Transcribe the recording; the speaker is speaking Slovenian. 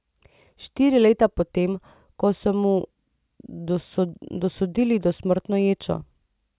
Štiri leta po tem, ko so mu dosodili dosmrtno ječo.